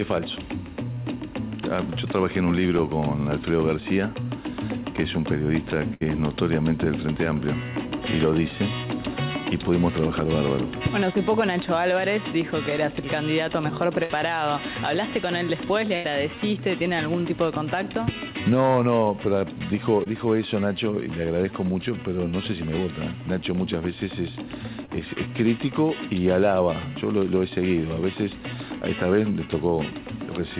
falso. Ah, yo trabajé en un libro con Alfredo García, que es un periodista que es notoriamente del Frente Amplio, y lo dice y pudimos trabajar bárbaro. Bueno, hace poco Nacho Álvarez dijo que eras el candidato mejor preparado. ¿Hablaste con él después? ¿Le agradeciste? ¿Tiene algún tipo de contacto? No, no, pero dijo, dijo eso Nacho y le agradezco mucho, pero no sé si me vota. Nacho muchas veces es, es, crítico y alaba. Yo lo, he seguido. A veces, esta vez le tocó recibir